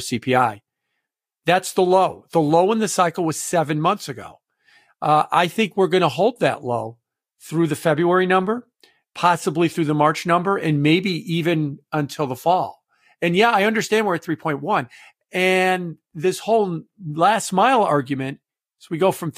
CPI. That's the low. The low in the cycle was seven months ago. Uh, I think we're going to hold that low through the February number, possibly through the March number, and maybe even until the fall. And yeah, I understand we're at 3.1. And this whole last mile argument, so we go from